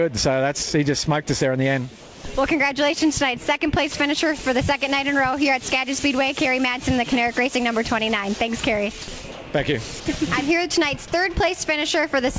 could. So that's he just smoked us there in the end. Well, congratulations tonight, second place finisher for the second night in a row here at Skagit Speedway. Kerry Madsen, the Canaric Racing number 29. Thanks, Kerry. Thank you. I'm here with tonight's third place finisher for the